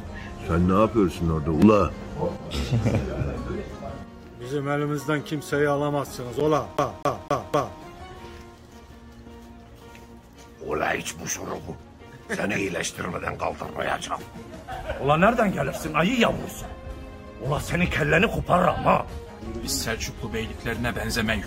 Sen ne yapıyorsun orada ula? Bizim elimizden kimseyi alamazsınız Ula. Ula hiç bu soru bu. Seni iyileştirmeden kaldırmayacağım. Ula nereden gelirsin ayı yavrusu? Ula senin kelleni koparırım ha. Biz Selçuklu beyliklerine benzemeyük.